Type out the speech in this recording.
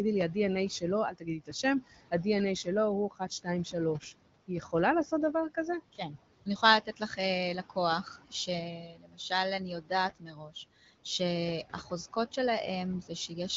לי, ה-DNA שלו, אל תגידי את השם, ה-DNA שלו הוא 1, 2, 3. היא יכולה לעשות דבר כזה? כן. אני יכולה לתת לך אה, לקוח, שלמשל אני יודעת מראש, שהחוזקות שלהם זה שיש